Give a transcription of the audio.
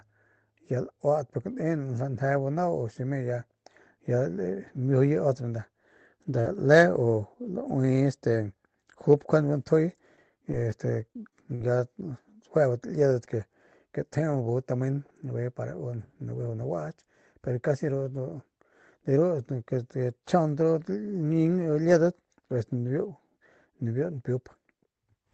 ya lauat pik ne nje bu nau u ximi ya limiujuye otro nda le u laui este jup njuande bu ntjuy este ya lajuebat liedat ke ke tjeu bu tamen bijiy u naguiju naguaaky pero casi ru ndu de ru tatchjiaunt ru ñing ru liedat pues nibiu npiup.